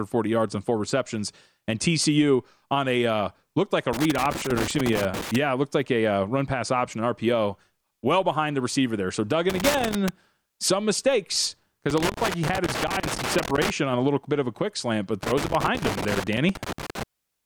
140 yards on four receptions. And TCU on a uh, looked like a read option, or excuse me, uh, yeah, looked like a uh, run pass option, RPO, well behind the receiver there. So Duggan again, some mistakes because it looked like he had his guy in some separation on a little bit of a quick slant, but throws it behind him there, Danny